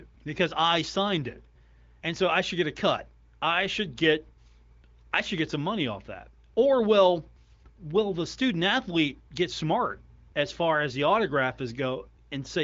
it because I signed it. And so I should get a cut. I should get I should get some money off that. Or will will the student athlete get smart as far as the autograph is go and say,